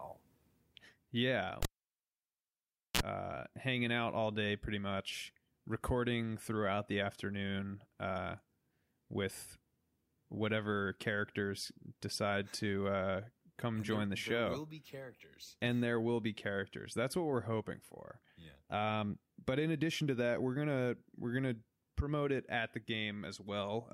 y'all. Yeah, uh, hanging out all day pretty much, recording throughout the afternoon uh, with whatever characters decide to uh, come and join there, the show. There will be characters. And there will be characters. That's what we're hoping for. Yeah. Um, but in addition to that, we're gonna we're gonna promote it at the game as well.